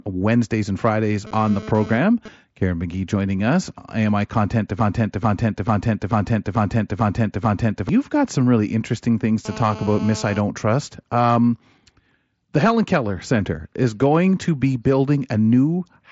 Wednesdays and Fridays on the program. Karen McGee joining us, AMI content you've got some really interesting things to talk about, Miss I Don't Trust. Um, the Helen Keller Center is going to be building a new